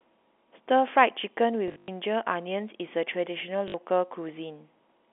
Stir Fry Chicken with Ginger Onions is a Traditional Local Cuisine